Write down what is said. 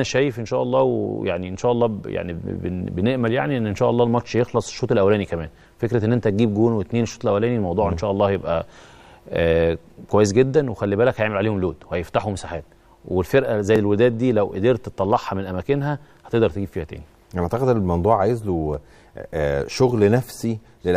شايف ان شاء الله ويعني ان شاء الله يعني بنامل يعني ان ان شاء الله الماتش يخلص الشوط الاولاني كمان فكره ان انت تجيب جون واثنين الشوط الاولاني الموضوع ان شاء الله هيبقى آه، كويس جدا وخلي بالك هيعمل عليهم لود وهيفتحوا مساحات والفرقه زي الوداد دي لو قدرت تطلعها من اماكنها هتقدر تجيب فيها تاني انا اعتقد الموضوع عايز له آه، آه، شغل نفسي